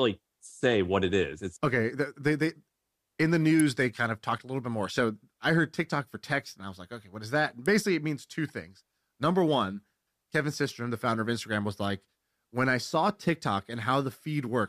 really say what it is. It's okay. They, they, in the news, they kind of talked a little bit more. So I heard TikTok for text, and I was like, okay, what is that? And basically, it means two things. Number one, Kevin Systrom, the founder of Instagram, was like, when I saw TikTok and how the feed works,